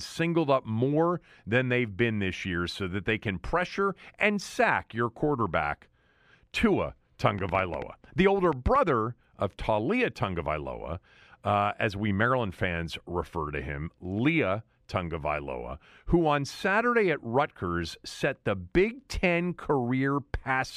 singled up more than they've been this year so that they can pressure and sack your quarterback, Tua Tagovailoa, the older brother of Taulia Tagovailoa, uh, as we Maryland fans refer to him, Leah Tagovailoa, who on Saturday at Rutgers set the Big Ten career passing